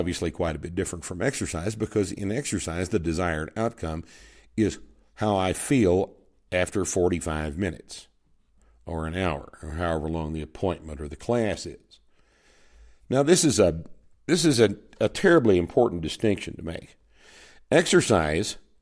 obviously quite a bit different from exercise because in exercise, the desired outcome is how I feel after 45 minutes or an hour or however long the appointment or the class is. Now, this is a this is a, a terribly important distinction to make. Exercise